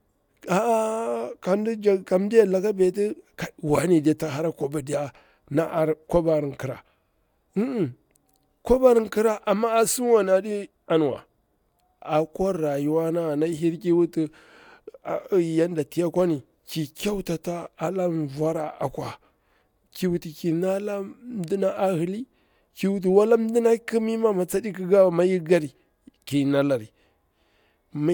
A a a kada jak, ka mjiyar laka beti kai wane diya tak hara kwaba diya, kwaba kira um um, kwaba kira amma a simwa ni a ɗi anwa. Aƙwa rayuwana ihir ki wuti yarda ti yakwani, ki kyautata ala vora akwa ki wuti ki nda mdinati a hiliy, ki wuti wala mdina kimi ma amma tsaɗi kikerwa amma iyya ƙikari ki nalari, mi